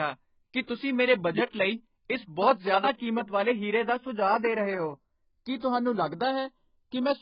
ਰਿਹਾ ਕਿ ਤੁਸੀਂ ਮੇਰੇ ਬਜਟ ਲਈ ਇਸ ਬਹੁਤ ਜ਼ਿਆਦਾ ਕੀਮਤ ਵਾਲੇ ਹੀਰੇ ਦਾ ਸੁਝਾਅ ਦੇ ਰਹੇ ਹੋ! ਕੀ ਤੁਹਾਨੂੰ ਲੱਗਦਾ ਹੈ ਕਿ ਮੈਂ